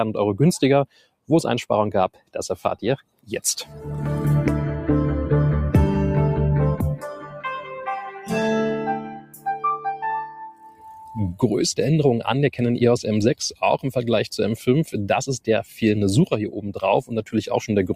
300 Euro günstiger. Wo es Einsparungen gab, das erfahrt ihr jetzt. größte Änderung Canon EOS M6 auch im Vergleich zur M5. Das ist der fehlende Sucher hier oben drauf und natürlich auch schon der